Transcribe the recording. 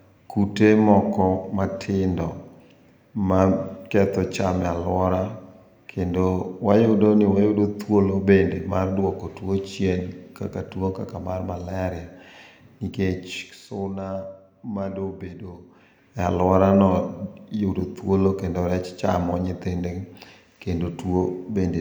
kute moko matindo maketho cham e aluora. Kendo wayudo ni wayudo thuolo bende mar duoko tuo chien, kaka tuo kaka mar malaria nikech suna madobedo e aluorano yudo thuolo kendo rech chamo nyithindgi kendo tuo bende